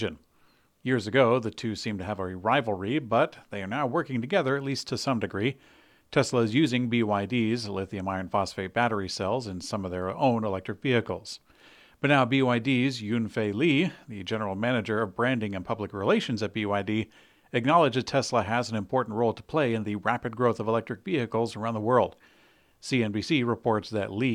engine. Years ago, the two seemed to have a rivalry, but they are now working together, at least to some degree. Tesla is using BYD's lithium iron phosphate battery cells in some of their own electric vehicles. But now BYD's Yunfei Li, the general manager of branding and public relations at BYD, acknowledged that Tesla has an important role to play in the rapid growth of electric vehicles around the world. CNBC reports that Li